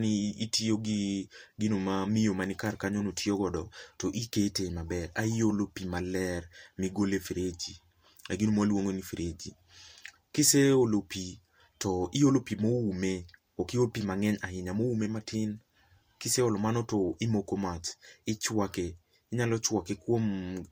ni itiyo gi gino ma miyo ma nikar kanyo no tiyo godo, to ikete maber, ai iolo pi maler migole freji, ka gima waluongo ni freji. Kiseolo pi to iolo pi ma oume, ok iol pi mang'eny ahinya moume matin, kiseolo mano to imoko mach, ichwake. Inyalo chwake kuom